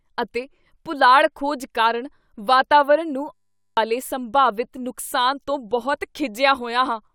ਅਤੇ ਪੁਲਾੜ ਖੋਜ ਕਾਰਣ ਵਾਤਾਵਰਣ ਨੂੰ ਵਾਲੇ ਸੰਭਾਵਿਤ ਨੁਕਸਾਨ ਤੋਂ ਬਹੁਤ ਖਿਝਿਆ ਹੋਇਆ ਹਾਂ।